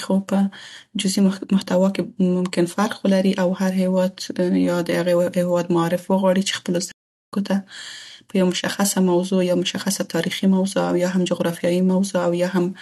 خو په جزيی محتوا کې ممکن فرق ولري او هر هیواد یا د هغې هیواد معارف وغواړي چې خپلو زده کوونکو ته په یو مشخصه موضوع یا یو مشخصه تاریخي موضوع یا هم جفرافیايي موضوع او یا هم